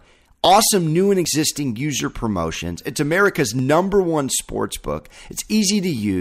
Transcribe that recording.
Awesome new and existing user promotions. It's America's number one sports book. It's easy to use,